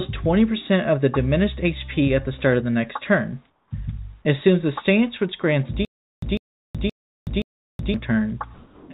20% of the diminished HP at the start of the next turn. It assumes a stance which grants debuff one turn.